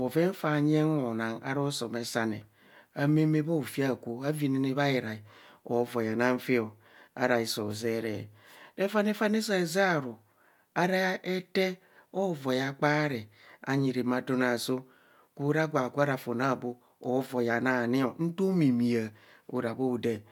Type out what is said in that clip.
bhoven fanyeng anang ara somesane. amame bha ofii akwo avinene bhairai avoid anang feo ara hiso zeree refane fane sazaro are eye avoid akpaare anyi ramaadon aaso gwo raa gwa agwo ara fon a boo. ovoi ana ni o. nto mimia ora bhodaa.